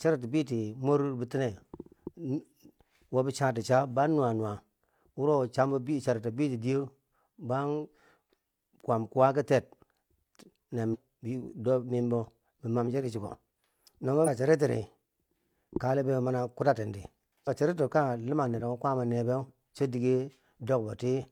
charito biti mor bitine wobo chati cha ban nuwa nuwa, wuro chambo chariti biti diye ban kwam kwa ki ter, na do mimbo bi ma charitiri kale be wo mani kutaten ti chaka charito kanghe luma nereko kwaama ne be cho dige dok boti